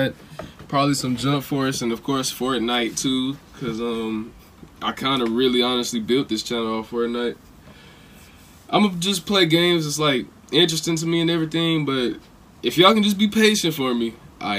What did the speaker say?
probably some Jump Force, and of course Fortnite too, cause um, I kind of really honestly built this channel off Fortnite. I'm gonna just play games that's like interesting to me and everything, but if y'all can just be patient for me, I